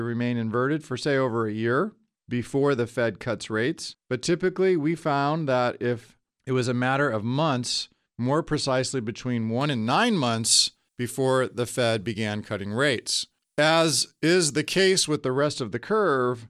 remain inverted for, say, over a year before the Fed cuts rates. But typically, we found that if it was a matter of months, more precisely between one and nine months before the Fed began cutting rates. As is the case with the rest of the curve,